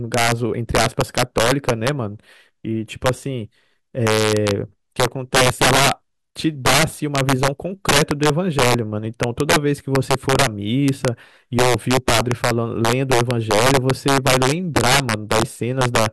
no caso, entre aspas, católica, né, mano? E, tipo assim, é, o que acontece? te dá assim, uma visão concreta do evangelho, mano. Então, toda vez que você for à missa e ouvir o padre falando, lendo o evangelho, você vai lembrar, mano, das cenas da,